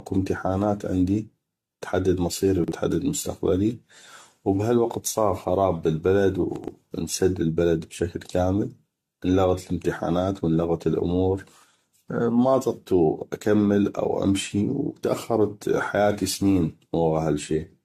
اكو امتخانات عندي تحدد مصيري وتحدد مستقبلي وبهالوقت صاغ خراب بالبلد وانسد البلد بشكل كامل انلغت الامتحانات وانلغت الامور ما طقتو اكمل أو امشي وتاخرت حياتي سنين بسبب هالامر هذا